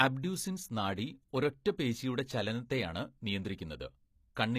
abducens നാഡി ഒരൊറ്റ പേശിയുടെ ചലനത്തെയാണ് നിയന്ത്രിക്കുന്നത്,